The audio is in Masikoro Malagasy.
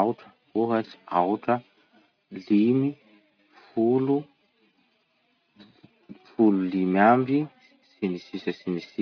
gn'aotra. Ohatsy: aotra, limy, folo, folo limy amby, sy ny sisa sy ny